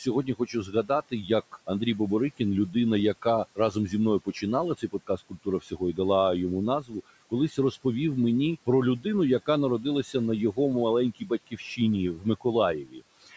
сьогодні хочу згадати, як Андрій Боборикін, людина, яка разом зі мною починала цей подкаст Культура всього і дала йому назву, колись розповів мені про людину, яка народилася на його маленькій батьківщині в Миколаєві.